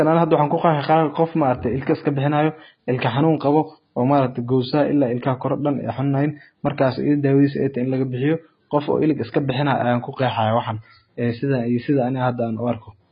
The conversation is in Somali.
ani hada waxan kuqexa qoof ilka iskabixina, ilka xanun qabo, gowsa ila ilka koro dan ay xanunaya markas dawadisa ay tahay in laga bixiyo, qoof oo ilig iskabixinaya ayan kuqexaya waxan sidi ani hadan an u arko